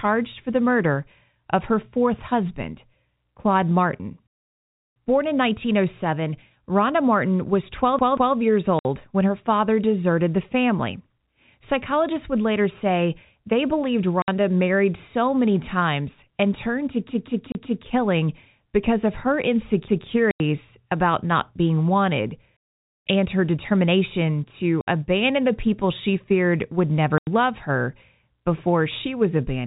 charged for the murder of her fourth husband, Claude Martin. Born in 1907, Rhonda Martin was 12 years old when her father deserted the family. Psychologists would later say they believed Rhonda married so many times and turned to killing because of her insecurities about not being wanted and her determination to abandon the people she feared would never love her before she was abandoned